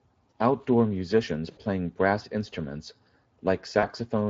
Outdoor musicians playing brass instruments like saxophone